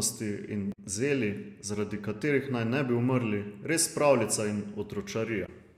in zeli, zaradi katerih naj ne bi umrli, res pravljica in otročarija.